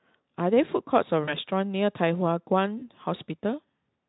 are there food courts or restaurants near Thye Hua Kwan Hospital